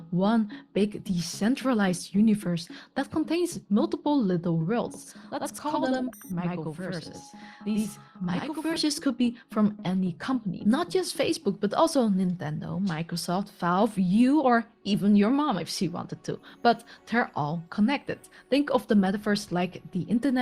one big decentralized universe that contains multiple little worlds worlds. Let's call them microverses. These microverses could be from any company, not just Facebook, but also Nintendo, Microsoft, Valve, you, or even your mom if she wanted to. But they're all connected. Think of the metaverse like the internet,